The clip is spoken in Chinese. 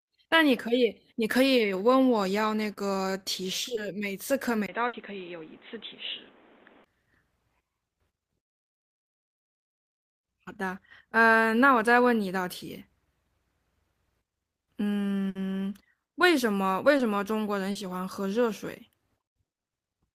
但你可以，你可以问我要那个提示，每次可每道题可以有一次提示。好的，呃，那我再问你一道题，嗯，为什么为什么中国人喜欢喝热水？